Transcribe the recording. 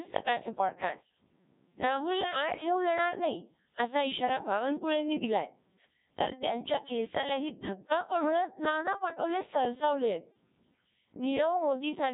सकाळचं पॉडकास्ट राहुल पाय ठेवू देणार नाही असा इशारा बावनकुळेंनी दिलाय तर त्यांच्या केसालाही धक्का कोण म्हणत नाना पटोले सरसावले आहेत नीरव मोदी सारख्या